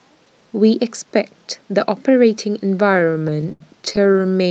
we expect the operating environment to remain